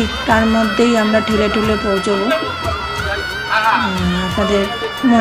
তার মধ্যেই আমরা ঠেলে ঠুলে পৌঁছবো আপনাদের